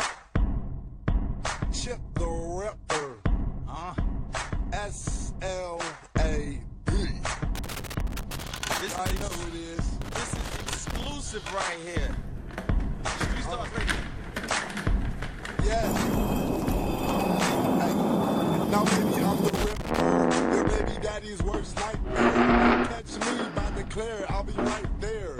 Chip the Ripper. Huh? S L A B. This Y'all is know who it is. This is exclusive right here. Should we start playing? Uh, yeah. now baby I'm the Ripper. Your baby daddy's worst nightmare clear, I'll be right there.